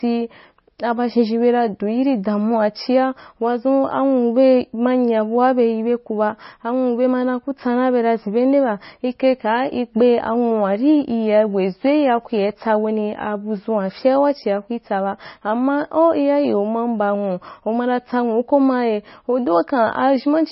aba zhen zhebe ra du yirì damua avhia. Wazun anwube manga bua bei yibe ku ba, anwube madan ku tsana bena zende ba, ikai gaa igbe anwua ri iya, wezəiya iyaitsa wani, abuzan’a fye awa chia kutsaba, amma au iyayeuma mba nwu, uma na tsanwu komaye, although kam, azhebanchi